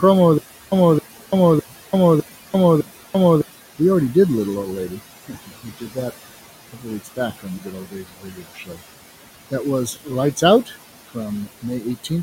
promo we already did Little Old Lady. we did that a couple of weeks back on the Good Old Days of Radio show. That was Lights Out from May 18th,